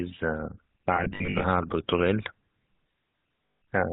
عايز أعدي منها على البرتغال آه،